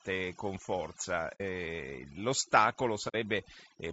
con forza. Eh, l'ostacolo sarebbe eh,